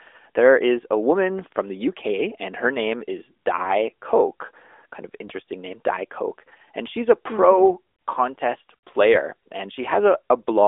There is a woman from the UK, and her name is Di Coke. Kind of interesting name, Di Coke. And she's a pro mm-hmm contest player. And she has a, a blog